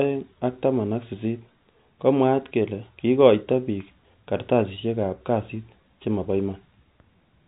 aeng ak taman ak sisit komwaat kele kikoito bik kartasishek ab kasit chemaboiman.